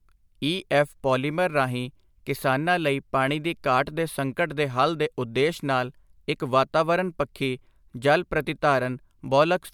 ਈ F polymer ਰਾਹੀਂ ਕਿਸਾਨਾਂ ਲਈ ਪਾਣੀ ਦੀ ਘਾਟ ਦੇ ਸੰਕਟ ਦੇ ਹੱਲ ਦੇ ਉਦੇਸ਼ ਨਾਲ ਇੱਕ ਵਾਤਾਵਰਨ ਪੱਖੀ ਜਲ ਪ੍ਰਤਿਧਾਰਨ ਬਹੁਲਕ